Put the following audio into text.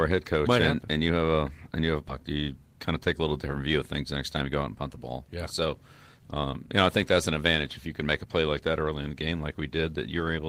a head coach, Might and, happen. and you have a and you have a punt block, you kind of take a little different view of things the next time you go out and punt the ball. Yeah. So, um, you know, I think that's an advantage if you can make a play like that early in the game, like we did, that you're able